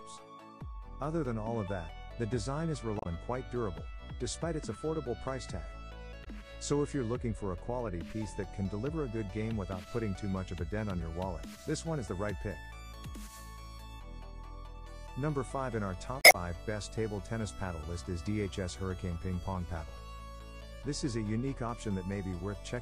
Other than all of that, the design is reliable and quite durable, despite its affordable price tag. So if you're looking for a quality piece that can deliver a good game without putting too much of a dent on your wallet, this one is the right pick. Number 5 in our top 5 best table tennis paddle list is DHS Hurricane Ping Pong Paddle. This is a unique option that may be worth